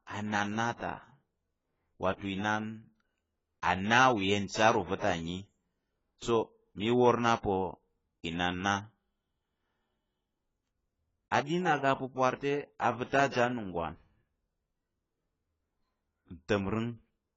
ananna ta wa to inan a na uyen char uva̱ ta nyi so mi wor na pa̱ inan na, aɗin aga mpa̱ra te a va̱ta̱ aja ununggwan ntəmrəng